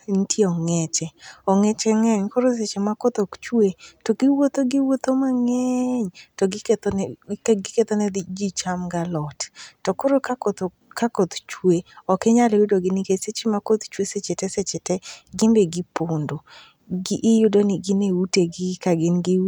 nitie ong'eche. Ong'eche ng'eny, koro seche ma koth ok chuwe, to giwuotho giwuotho mang'eny to gikethone ji cham galot. To koro ka koth chuwe, ok inyal yudogi nikech seche ma koth chuwe seche te seche te, to gin be gipondo. Iyudo ni gin e utegi, ka gin gi